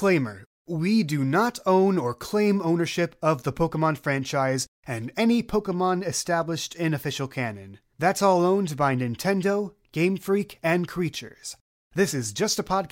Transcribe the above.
Disclaimer We do not own or claim ownership of the Pokemon franchise and any Pokemon established in official canon. That's all owned by Nintendo, Game Freak, and Creatures. This is just a